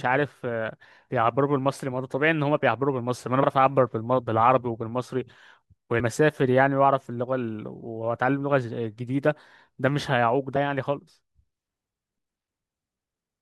عارف آه، بيعبروا بالمصري ما ده طبيعي إن هما بيعبروا بالمصري ما أنا بعرف أعبر بالم... بالعربي وبالمصري ولما أسافر يعني وأعرف اللغة ال... وأتعلم لغة ج- جديدة ده مش هيعوق ده يعني خالص